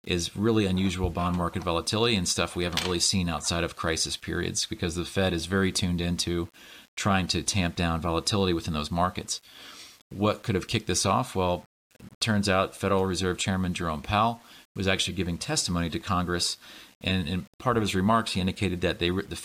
is really unusual bond market volatility and stuff we haven't really seen outside of crisis periods because the Fed is very tuned into trying to tamp down volatility within those markets. What could have kicked this off? Well, turns out Federal Reserve Chairman Jerome Powell was actually giving testimony to Congress. And in part of his remarks, he indicated that they, the